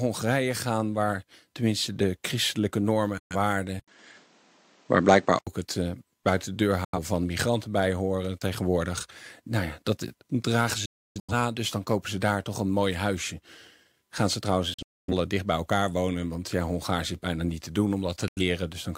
Hongarije gaan, waar tenminste de christelijke normen waarden, waar blijkbaar ook het eh, buiten de deur houden van migranten bij horen tegenwoordig. Nou ja, dat dragen ze daar nog na, dus dan kopen ze daar toch een mooi huisje. Gaan ze trouwens met z'n allen dicht bij elkaar wonen, want ja, Hongaars is bijna niet te doen om dat te leren. Dus dan